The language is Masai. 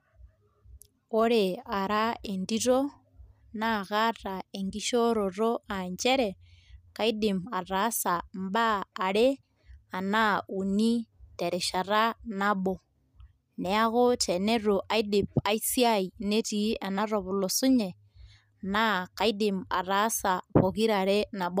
Ore ara entito, naa kaata enkishooroto aa nchere, kaidim ataasa mbaa are anaa uni terishata nabo, neaku teneutu aidip aai siaai netii anatopolosunye naa kaidim ataasa pokira are nabo